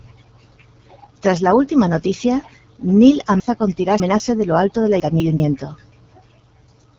Tras la última noticia, Neil amenaza con tirarse de lo alto del ayuntamiento.